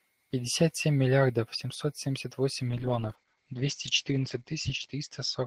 Пятьдесят семь миллиардов семьсот семьдесят восемь миллионов двести четырнадцать тысяч триста сорок